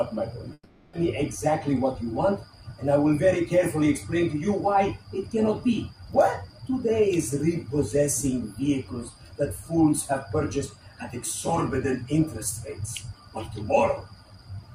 my boy. me exactly what you want, and I will very carefully explain to you why it cannot be. What? Today is repossessing vehicles that fools have purchased at exorbitant interest rates. But tomorrow,